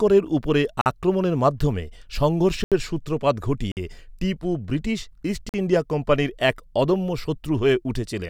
উপরে আক্রমণের মাধ্যমে, সংঘর্ষের সূত্রপাত ঘটিয়ে, টিপু ব্রিটিশ ইস্ট ইন্ডিয়া কোম্পানির এক অদম্য শত্রু হয়ে উঠেছিলেন।